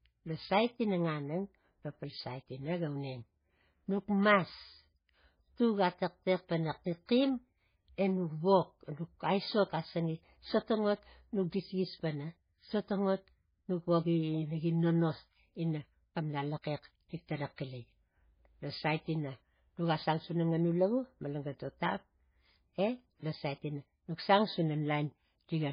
lo sait ina nganang lopal sait ina ga uneng ah orait lo sait ina nganang lopal sait ina ga uneng nuk mas tuga taxtex pana xixim e nuk wok aisok asangi so tang ngot nuk gis- gis pana sota ngot nuk woki gi nonas ina xam ngalaxex rik tara xilai lo sait ina nuga sang tana nganu lavu malangan to tam elo sait ina nuk sang suna lain riga